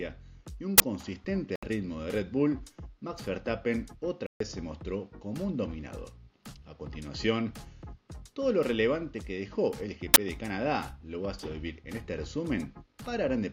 y un consistente ritmo de Red Bull, Max Verstappen otra vez se mostró como un dominador. A continuación, todo lo relevante que dejó el GP de Canadá lo vas a vivir en este resumen para Grande